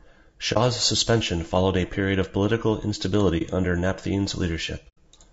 Shaw's suspension followed a period of political instability under Napthine's leadership.